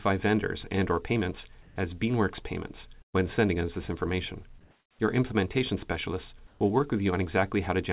vendors and or payments as Beanworks payments when sending us this information. Your implementation specialists will work with you on exactly how to